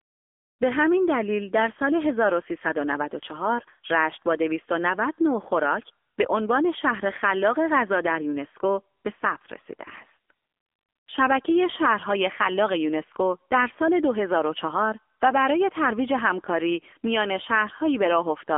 به همین دلیل در سال 1394 رشت با 290 نوع خوراک به عنوان شهر خلاق غذا در یونسکو به ثبت رسیده است. شبکه شهرهای خلاق یونسکو در سال 2004 و برای ترویج همکاری میان شهرهایی به راه افتاد